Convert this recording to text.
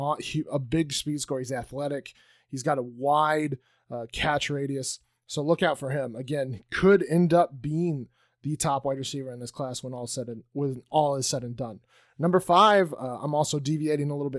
mo- a big speed score. He's athletic. He's got a wide uh, catch radius. So look out for him. Again, could end up being the top wide receiver in this class when all said and when all is said and done. Number five, uh, I'm also deviating a little bit